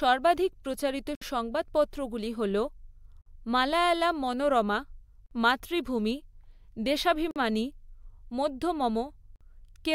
সর্বাধিক প্রচারিত সংবাদপত্রগুলি হল মালয়ালা মনোরমা, মাতৃভূমি, দেশাভিমানি, মধ্যমম,